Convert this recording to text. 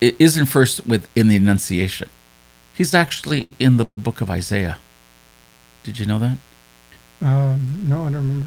it isn't first within the Annunciation. He's actually in the book of Isaiah. Did you know that? Um, no, I don't remember.